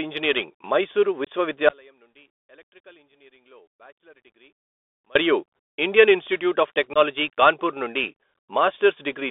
engineering, Mysore విశ్వవిద్యాలయం మరియు Indian Institute of Technology Kanpur నుండి మాస్టర్స్ డిగ్రీతో